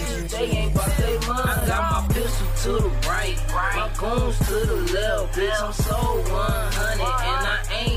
niggas, they ain't about their money. I got my pistol to the right, my goons to the left, bitch. I'm